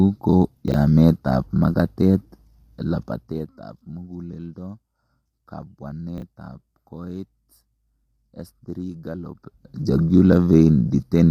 ko yametab makatet, labatetab muguleldo, kabwanetab koet, S3 gallop, jugular vein distension,